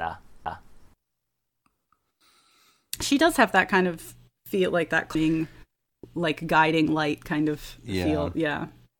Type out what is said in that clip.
She does have that kind of feel, like that calming, like guiding light kind of yeah. feel. Yeah.